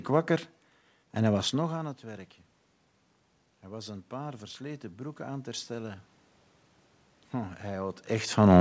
ik wakker en hij was nog aan het werken. Hij was een paar versleten broeken aan te stellen. hij houdt echt van